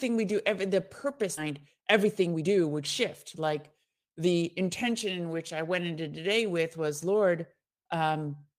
we do, every the purpose, behind everything we do would shift. Like the intention in which I went into today with was, Lord, um,